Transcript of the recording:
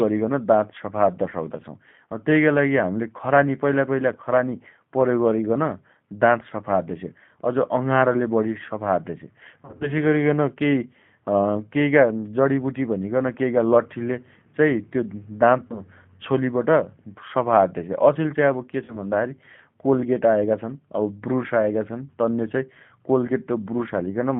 अरिकन दात सफा अद्द सक्दा छौं । तेइका लागि हम्ले खरानी पैला पैला खरानी प्रयोग अरिकन दाँत सफा अद्दे छे । अझ अंगारले बढी सफा अद्देछे । तेसइअरिकन केइ अँ केइका जडिबुटी भनिकन अँ केइका लठ्ठिले चाइ अँ दात छोलिबट सफा अद्देछे । अचेल चाइ अब के भन्दा कोल्गेट आयाका छन् । अब बुरुस आयाका छन् । तन्ने चाइ कोल्गेट र बुरुस हालिकन